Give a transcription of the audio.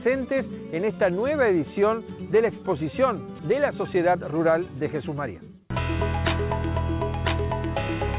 presentes en esta nueva edición de la exposición de la Sociedad Rural de Jesús María.